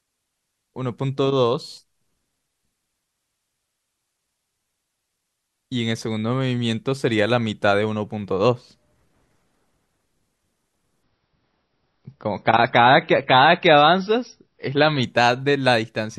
1.2 y en el segundo movimiento sería la mitad de 1.2. Como cada, cada que, cada que avanzas es la mitad de la distancia